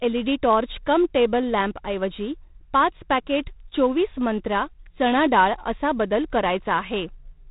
LED torch cum table लॅम्पऐवजी पाच packet चोवीस मंत्रा चणा डाळ असा बदल करायचा आहे.